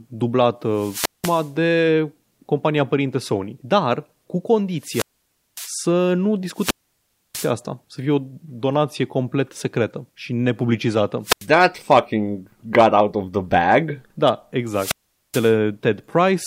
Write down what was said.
dublată de compania părinte Sony. Dar cu condiția să nu discute asta. Să fie o donație complet secretă și nepublicizată. That fucking got out of the bag. Da, exact. Președintele Ted Price